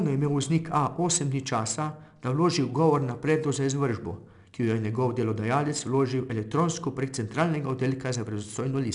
je imel voznik A osem dni časa, da vloži ugovor na predlog za izvršbo, ki jo je njegov delodajalec vložil elektronsko prek Centralnega oddelka za verodostojno